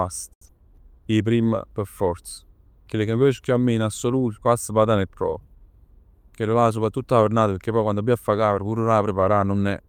past. 'E primm p' forz. Chell ca m' piace chiù a me in assoluto è pasta patan e provola. Chella'llà soprattutto 'a vernata, pecchè pò quann abbij a fa caver pur addo 'a preparà nun è